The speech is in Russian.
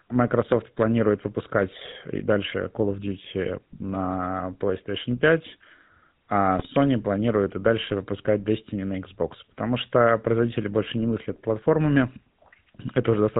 Microsoft планирует выпускать и дальше Call of Duty на PlayStation 5, а Sony планирует и дальше выпускать Destiny на Xbox, потому что производители больше не мыслят платформами. Это уже